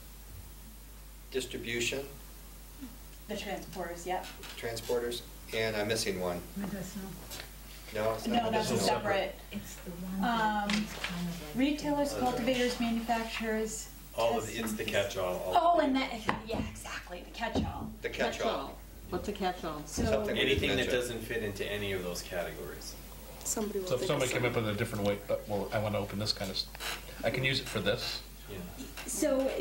distribution, The transporters, yep. transporters, and I'm missing one. No, No, that's a separate. It's the one Um, Retailers, cultivators, manufacturers, all of the, it's the catch-all. all Oh, and that, yeah, exactly, the catch-all. The catch-all. What's a catch-all? So, Something- Anything that doesn't fit into any of those categories. Somebody will So if somebody came up with a different way, uh, well, I want to open this kind of, I can use it for this. Yeah. so,